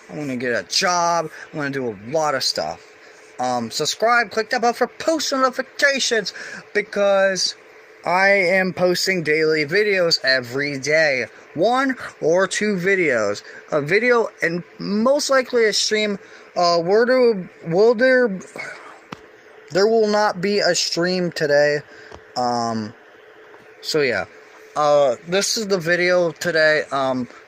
I'm going to get a job. I'm going to do a lot of stuff. Um, subscribe, click that bell for post notifications, because I am posting daily videos every day. One or two videos. A video and most likely a stream. Uh, where do, will there... There will not be a stream today. Um, so yeah. Uh, this is the video today. Um,